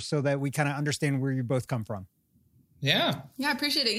so that we kind of understand where you both come from. Yeah. Yeah, I appreciate it.